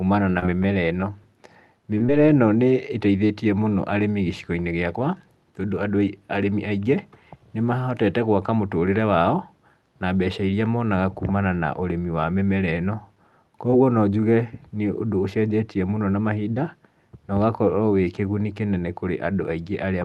kumana na mĩmera ĩno. Mĩmera ĩno nĩ ĩteithĩtie mũno arĩmi gĩcigo-inĩ gĩakwa tondũ andũ arĩmi aingĩ, nĩ mahotete gwaka mũtũrĩre wao, na mbeca iria monaga kumana na ũrĩmi wa mĩmera ĩno, koguo no njuge nĩ ũndũ ũcenjetie mũno na mahinda na ũgakorwo wĩ kĩguni kĩnene kũrĩ andũ aingĩ arĩa